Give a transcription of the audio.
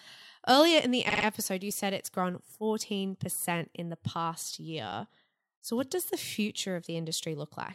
Earlier in the episode, you said it's grown 14% in the past year. So, what does the future of the industry look like?